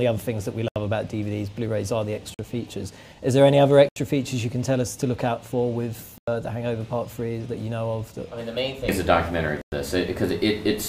the other things that we love about DVDs, Blu-rays, are the extra features. Is there any other extra features you can tell us to look out for with uh, The Hangover Part 3 that you know of? That... I mean, the main thing is the documentary of this, because it, it, it's,